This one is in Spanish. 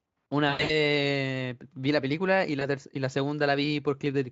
Una vez vi la película y la, ter- y la segunda la vi por clip de